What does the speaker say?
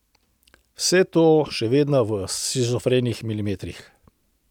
Vse to še vedno v shizofrenih milimetrih.